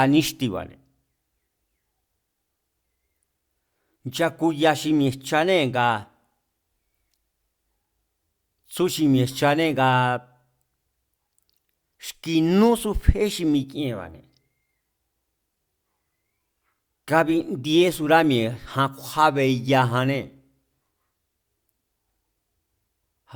níxtiba̱, nchakuya xi mi̱e̱jchanée̱ ngaa̱ tsú xi mi̱e̱jchanée̱ ngaa xki̱ núsu fe xi mikienba̱ne̱ kábindíesurá mi̱e̱ jan kjúábeyajannée̱.